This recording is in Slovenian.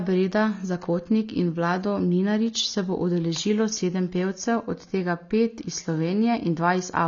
Breda Zakotnik in Vlado Mlinarić, se bo udeležilo sedem pevcev, od tega pet iz Slovenije in dva iz